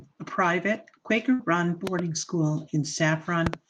a private, Quaker-run boarding school in Saffron